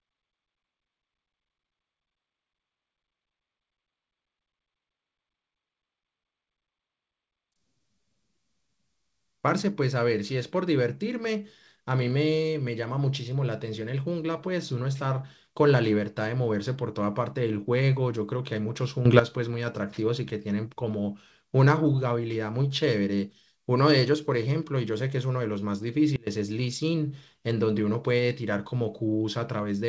Parce, pues a ver, si es por divertirme, a mí me, me llama muchísimo la atención el jungla, pues uno estar con la libertad de moverse por toda parte del juego. Yo creo que hay muchos junglas pues muy atractivos y que tienen como una jugabilidad muy chévere. Uno de ellos, por ejemplo, y yo sé que es uno de los más difíciles, es Lee Sin, en donde uno puede tirar como Qs a través de